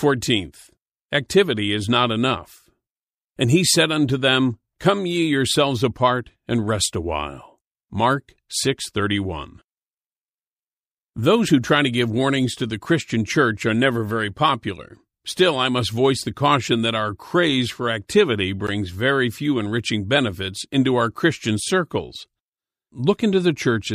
14th. Activity is not enough. And he said unto them, Come ye yourselves apart and rest awhile. Mark 6:31. Those who try to give warnings to the Christian church are never very popular. Still, I must voice the caution that our craze for activity brings very few enriching benefits into our Christian circles Look into the churches,